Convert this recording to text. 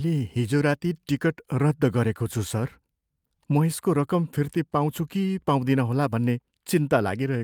हिजो राति टिकट रद्द गरेको छु सर। म यसको रकम फिर्ती पाउँछु कि पाउँदिनँ होला भन्ने चिन्ता लागिरहेको